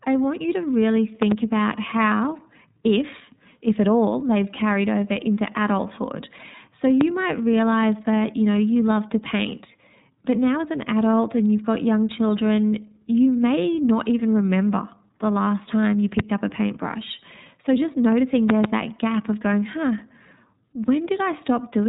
I want you to really think about how, if, if at all, they've carried over into adulthood. So you might realize that, you know, you love to paint, but now as an adult and you've got young children, you may not even remember the last time you picked up a paintbrush. So just noticing there's that gap of going, huh, when did I stop doing